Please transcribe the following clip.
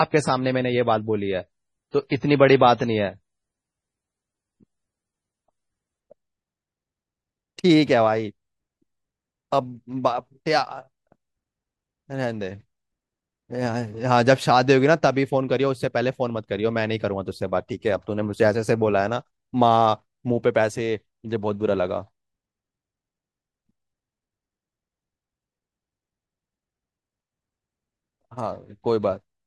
आपके सामने मैंने ये बात बोली है तो इतनी बड़ी बात नहीं है ठीक है भाई अब बाप या रहने दे या- हाँ जब शादी होगी ना तभी फोन करियो उससे पहले फोन मत करियो मैं नहीं करूंगा तुझसे बात ठीक है अब तूने मुझे ऐसे ऐसे बोला है ना माँ मुंह पे पैसे मुझे बहुत बुरा लगा हाँ कोई बात